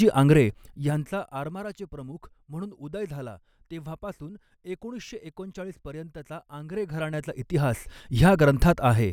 आंग्रे ह्यांचा आरमाराचे प्रमुख म्हणून उदय झाला तेव्हा पासून एकोणीसशे एकोणचाळीस पर्यंतचा आंग्रे घराण्याचा इतिहास ह्या ग्रंथात आहे.